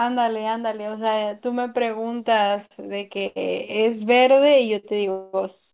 Ándale, ándale, o sea, tú me preguntas de que es verde y yo te digo,